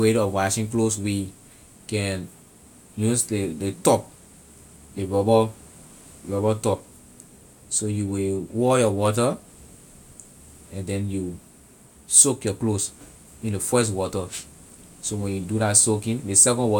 of washing clothes we can use ley ley tub ley rubber tub so you will haul your water and then you soak your clothes in ley first water so when you do la soaking ley second